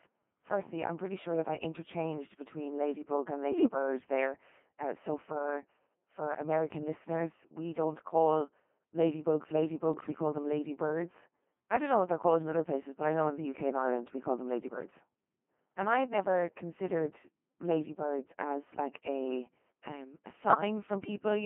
Firstly, I'm pretty sure that I interchanged between Ladybug and Ladybird there. Uh, so for for American listeners, we don't call ladybugs ladybugs, we call them ladybirds. I don't know what they're called in other places, but I know in the UK and Ireland we call them ladybirds. And I had never considered ladybirds as like a um, a sign from people. You